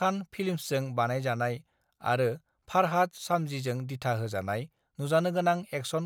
खान फिल्म्सजों बानायजानाय आरो फारहाद सामजीजों दिथा होजानाय नुजानोगोनां एक्शन